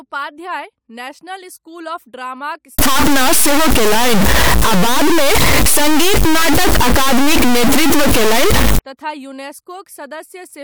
Chattopadhyay national school of ड्रामाक स्थापना सेहो कयलनि, आ बादमे, सङ्गीत नाटक अकादमीक नेतृत्व कयलनि, तथा यूनेस्कोक सदस्य